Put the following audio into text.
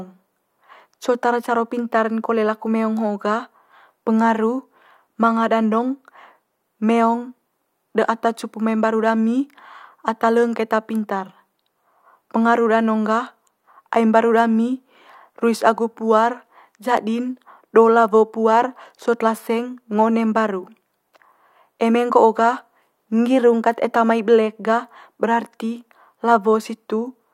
Co tara caro pintar'n kole laku meong ho gah, pengaru manga danong meong de ata cupu mai mbaru dami ata leng keta pintar. Pengaru danong ga ai mbaru dami ruis agu puar jadi'n do lawo puar sot laseng ngo one mbaru. Eme nggo'o gah nggirung kat eta mai belek gah berarti lawo situ.